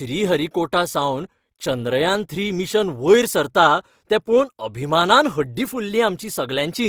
श्रीहरीकोटासावन चंद्रयान त्री, मिशन वयर सरता तें पळोवन अभिमानान हड्डीं फुल्लीं आमचीं सगल्यांचींच.